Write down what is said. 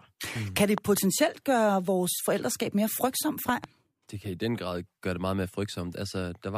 Mm. Kan det potentielt gøre vores forældreskab mere frygtsomt frem? det kan i den grad gøre det meget mere frygtsomt. Altså, der var